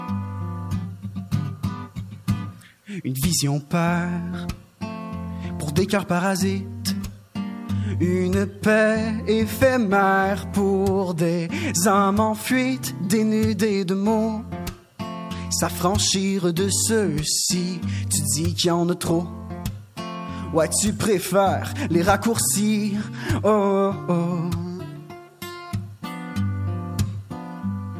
une vision père pour des cœurs parasites, une paix éphémère pour des âmes en fuite, dénudées de mots, s'affranchir de ceux-ci, tu dis qu'il y en a trop. Ouais, tu préfères les raccourcir. Oh, oh. oh.